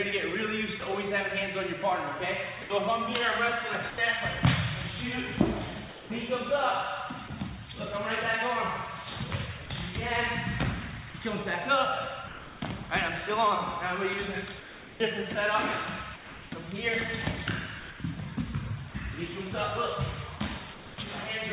gonna get really used to always having hands on your partner, okay? So if I'm here, I'm I step, I shoot. When he comes up, look, I'm right back on him. Shoot again. He comes back up. All right, I'm still on. Now we're using a different setup. Knees up, look. Hands